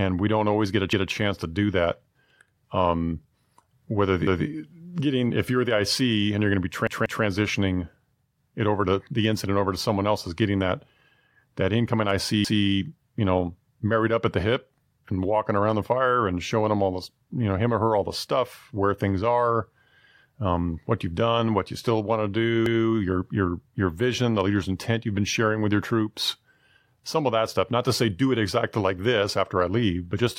and we don't always get a chance to do that. Um, whether the getting, if you're the IC and you're going to be transitioning it over to the incident over to someone else, is getting that that incoming IC, you know, married up at the hip and walking around the fire and showing them all this, you know, him or her all the stuff, where things are, um, what you've done, what you still want to do, your your your vision, the leader's intent you've been sharing with your troops, some of that stuff. Not to say do it exactly like this after I leave, but just